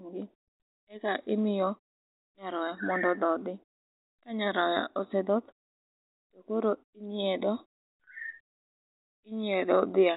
irgi, eka imiyo nyaroya mondo odhodhi. ka nyaroya osedhoth, to koro inyiedho, inyiedho